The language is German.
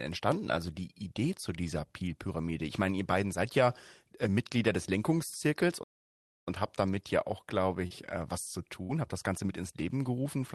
entstanden? Also die Idee zu dieser Peel-Pyramide. Ich meine, ihr beiden seid ja äh, Mitglieder des Lenkungszirkels und habt damit ja auch, glaube ich, äh, was zu tun, habt das Ganze mit ins Leben gerufen. Vielleicht